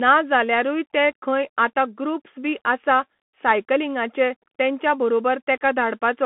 ना जाल्यारूय ते खंय आता ग्रुप्स बी आसा सायकलींगाचे तेंच्या बरोबर तेका धाडपाचो